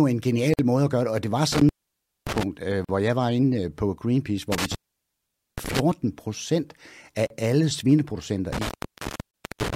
en genial måde at gøre det, og det var tidspunkt, øh, hvor jeg var inde øh, på Greenpeace, hvor 14 procent af alle svineproducenter